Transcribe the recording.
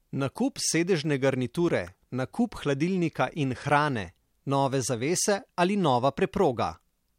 Nakup sedežne garniture, nakup hladilnika in hrane, nove zavese ali nova preproga?